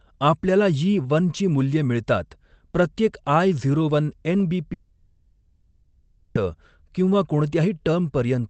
आपल्याला यी वनची मूल्ये मिळतात प्रत्येक आय झीरो वन एन.बी.पी.एस. किंवा कोणत्याही टर्मपर्यंत.